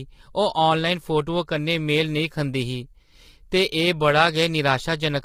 ओह् आनलाइन फोटुएं कन्नै मेल नेईं खंदी ही, ते एह् बड़ा गै निराशाजनक